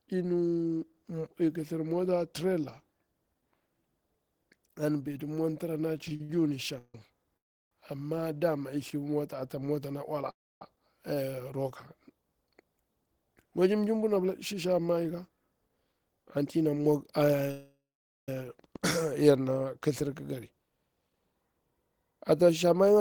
i kithlir mota trailer, an baditi mwantira na chuchu ni nshang. Amma dama i thliɓi mota a tsi mota na ola roka wacci mjimburu ana pila shishang maika yar na klithir kikari, ata shishang maika